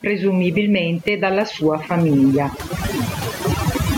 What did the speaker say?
presumibilmente dalla sua famiglia.